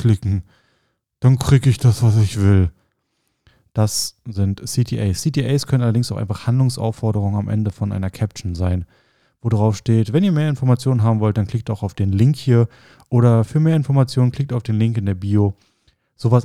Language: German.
draufklicken. Dann kriege ich das, was ich will. Das sind CTAs. CTAs können allerdings auch einfach Handlungsaufforderungen am Ende von einer Caption sein, wo drauf steht, wenn ihr mehr Informationen haben wollt, dann klickt auch auf den Link hier oder für mehr Informationen klickt auf den Link in der Bio. Sowas